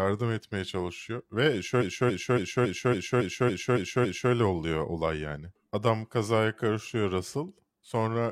yardım etmeye çalışıyor ve şöyle oluyor olay yani. Adam kazaya karışıyor Russell. Sonra